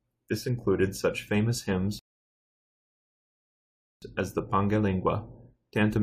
This included such famous hymns as the "Pange lingua, Tantum